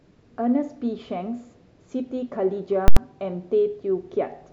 Ernest P Shanks Siti Khalijah and Tay Teow Kiat